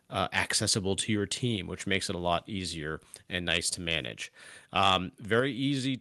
uh, accessible to your team, which makes it a lot easier and nice to manage. Um, very easy